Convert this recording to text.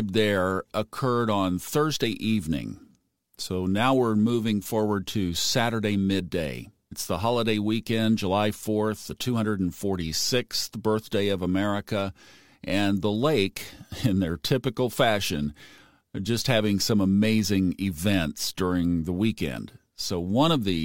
there occurred on Thursday evening. So now we're moving forward to Saturday midday. It's the holiday weekend, July 4th, the 246th birthday of America, and the lake, in their typical fashion, just having some amazing events during the weekend. So, one of these